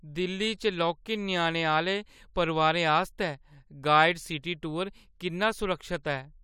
दिल्ली च लौह्के ञ्याणें आह्‌ले परोआरें आस्तै गाइडड सिटी टूर किन्ना सुरक्खत ऐ?